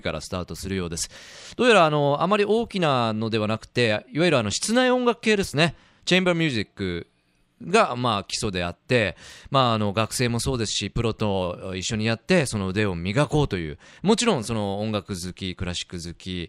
からスタートするようですどうやらあのあまり大きなのではなくていわゆるあの室内音楽系ですねチェンバーミュージックがまあ基礎であって、まあ、あの学生もそうですしプロと一緒にやってその腕を磨こうというもちろんその音楽好きクラシック好き、